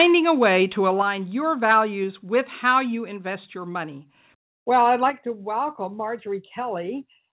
finding a way to align your values with how you invest your money. Well, I'd like to welcome Marjorie Kelly.